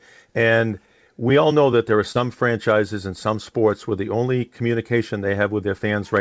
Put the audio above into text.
and we all know that there are some franchises and some sports where the only communication they have with their fans right